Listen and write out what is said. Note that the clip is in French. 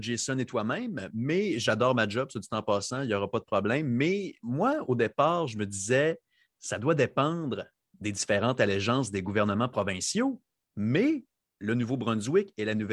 Jason et toi-même, mais j'adore ma job, ce temps passant, il n'y aura pas de problème. Mais moi, au départ, je me disais, ça doit dépendre des différentes allégeances des gouvernements provinciaux, mais le Nouveau-Brunswick et la